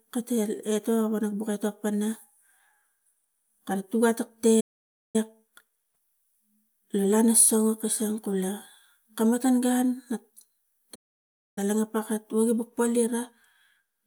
kata etok kara buka pana kara tuka tektek lo lana so kasang kula kam matan gun talinga paka tua riga porila